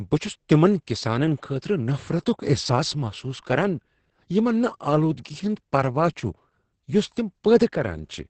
بہٕ چھس تمن کسانن خٲطرٕ نفرتک احساس محسوس کران یمن نہٕ آلودگی ہُند پروا چھ یس تم پٲدٕ کران چھ۔